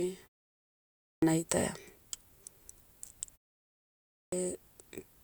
naitaiam. Laube,